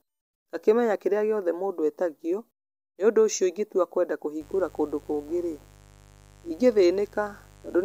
ngakĩmenya kĩrĩa gĩothe mũndũ etagio, nĩ ũndũ ũcio ingĩtua gwenda kũhingũra kũndũ kũngĩ rĩ, ndingĩthĩnĩka, tondũ